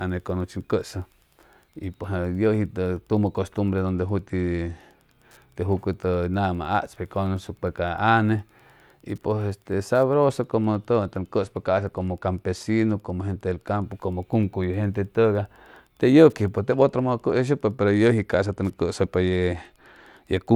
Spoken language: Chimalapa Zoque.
ange coguchi en coso y pues yeji te tumo costumbre donde juti te jucto gamol atspa oy conuscopa ca ange pues este sabroso como touang tecsopa caso como campesigu como gente del campu como cumcuj ye gente togay te yegujupo teb otro modo en tsosuçhucpa pero yeji casa cosopa ye